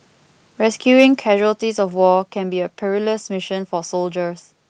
rescuing casualties of war can be a perilous mission for soldiers